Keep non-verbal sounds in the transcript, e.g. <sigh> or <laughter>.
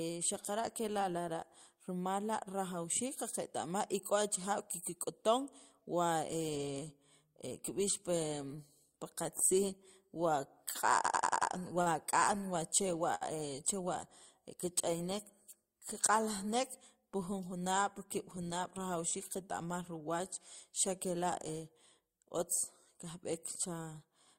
xaqara' kela' lara' rimal la' rjawxiik qaqewta'maj y k'o achejaab' kikk'uton wa <hesitation> kib'ix pi qatziij wa k'a'n wa k'a'n wa chewa' chewa' kich'aynek kiq'aljinek pi jun junaab' pi ki'ab' junaab' xa' kela' otz kajb'eek cha